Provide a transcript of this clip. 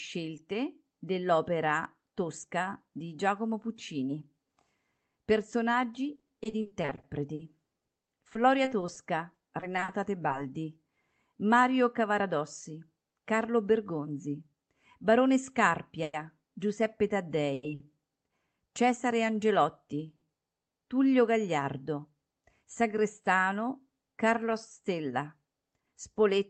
scelte dell'opera Tosca di Giacomo Puccini. Personaggi ed interpreti. Floria Tosca, Renata Tebaldi, Mario Cavaradossi, Carlo Bergonzi, Barone Scarpia, Giuseppe Taddei, Cesare Angelotti, Tullio Gagliardo, Sagrestano Carlos Stella, Spoletta,